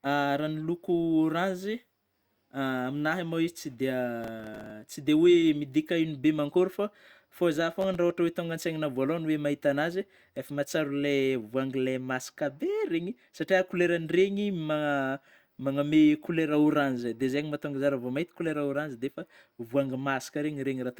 Raha ny loko ôranzy aminahy mô izy tsy dia tsy dia hoe midika inona be mankôry fô fô zaho fogna raha ohatra hoe tonga an-tsaigninahy voalohany hoe mahita an'azy efa mahatsiaro ilay voangy ilay masaka be regny satria koleran'iregny magna- magname kolera ôranzy dia zegny mahatonga zaho raha vao mahita kolera ôranzy dia efa voangy masaka regny, regny raha